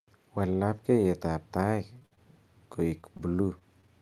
wal labkeiyetab taik koik buluu